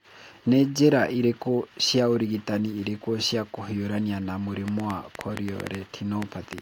Nĩ njĩra irĩkũ cia ũrigitani irĩ kuo cia kũhiũrania na mũrimũ wa chorioretinopathy?